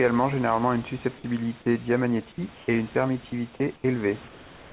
également généralement une suscpetibilité diamagnétique et une permittivité élevée.